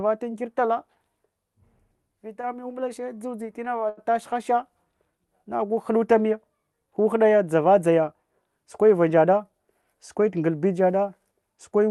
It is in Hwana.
dʒavata an kir tala. Vita mewmulache elʒadʒi tinava tas hasha nagu huɗa miyo, nu haɗaya dʒava dʒaya sukwai vanjaɗa sukwai ngalbyiɗa, sukwai